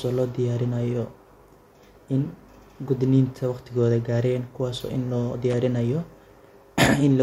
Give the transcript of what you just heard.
oo loo diyaarinaayo in gudniinta wakhtigooda gaareen kuwaas oo in loo diyaarinayo in